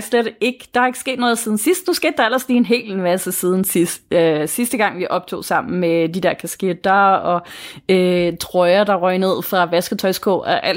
slet ikke. Der er ikke sket noget siden sidst. Nu skete der ellers lige en hel masse siden sidst, øh, sidste gang, vi optog sammen med de der kasketter og øh, trøjer, der røg ned fra vasketøjskå og alt